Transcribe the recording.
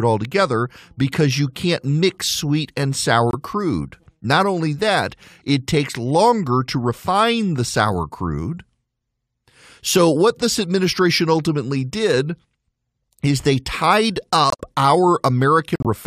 altogether because you can't mix sweet and sour crude. Not only that, it takes longer to refine the sour crude. So, what this administration ultimately did is they tied up our American